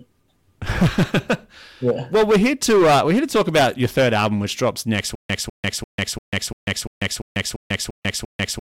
yeah. Well, we're here to uh, we're here to talk about your third album, which drops next